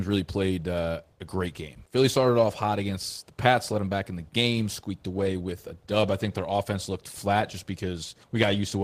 really played uh, a great game. Philly started off hot against the Pats, let them back in the game, squeaked away with a dub. I think their offense looked flat just because we got used to what